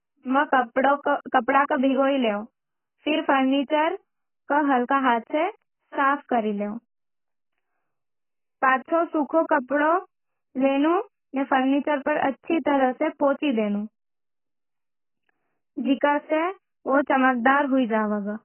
में कपड़ा भिगोके, फेर फर्नीचर ने हलके हाथ सै साफ करो। पाछै, सूखा कपड़ा सै फर्नीचर ने अच्छी तरह पोंछ देनु जणसें ओ चमकदार अने साफ दिखे। ई तरकीब सै घर रो माहौल स्वच्छ अने सुंदर बन जावे है।